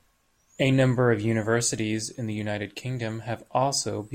A number of universities in the United Kingdom have also